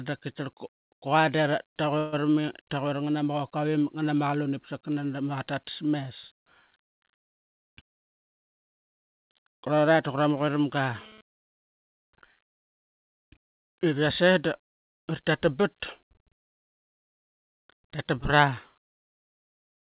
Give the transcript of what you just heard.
dap katraqar qua de raqueram ama qokau imak nganama qalun ip sakana ma qaqet tator mes. Quroka duqura ma queramga ivev i yas ea doratatabat tatabra